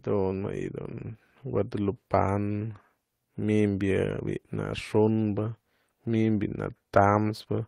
dun më yë dun guadalupana, mymbë yë bi'i yë në xu'unbä, mymbë yë bi'i yë në ta'asmpë,